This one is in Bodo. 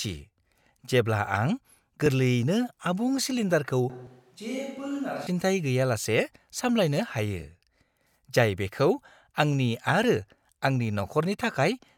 जेब्ला आं गोरलैयैनो आबुं सिलिन्डारखौ जेबो नारसिनथाय गैयालासे सामलायनो हायो, जाय बेखौ आंनि आरो आंनि नखरनि थाखाय